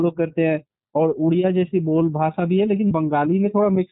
करते हैं और उड़िया जैसी बोल भाषा भी है लेकिन बंगाली में थोड़ा मिक्स